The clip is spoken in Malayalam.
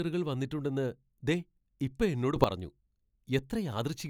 വന്നിട്ടുണ്ടെന്ന് ദേ ഇപ്പോ എന്നോട് പറഞ്ഞു. എത്ര യാദൃശ്ചികം!